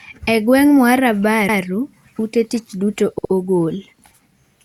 E gweng' Muara Baru, ute tich duto ogol.